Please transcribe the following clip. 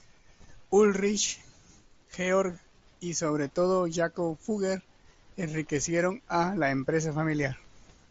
Ulrich, Georg y, sobre todo, Jakob Fugger enriquecieron a la empresa familiar.